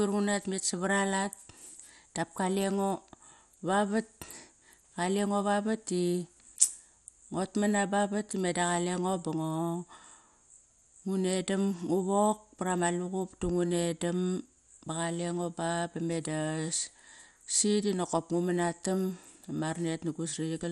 qoir ngunat met savar alat dap kalengo vavat. Qalengo vavat di ngot manam ba vat dime da qalengo bongo ngunedam, ngu wok par ama luqup, ngu nedam ba qalengo ba, ba meda si di nokop ngu manatam. Ma ranet na gu srakt igal